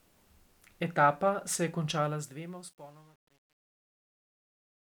Etapa se je končala z dvema vzponoma tretje kategorije.